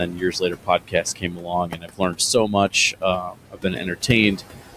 then years later, podcasts came along, and I've learned so much. Um, I've been entertained,